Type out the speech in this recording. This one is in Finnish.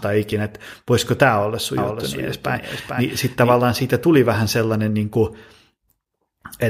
ikinä, että voisiko tämä olla sun juttu, niin edespäin. Niin sitten tavallaan siitä tuli vähän sellainen, niinku,